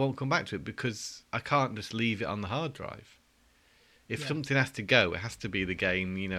won't come back to it because I can't just leave it on the hard drive. If yeah. something has to go, it has to be the game, you know,